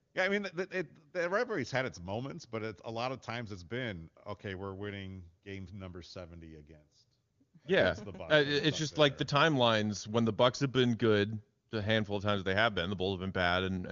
Yeah, I mean, the rivalry's had its moments, but it's, a lot of times it's been okay. We're winning game number seventy against. Yeah, against Bucks. Uh, it's just like the timelines when the Bucks have been good. The handful of times they have been, the Bulls have been bad, and,